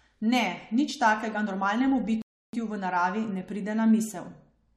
Ne, nič takega normalnemu bitju v naravi ne pride na misel.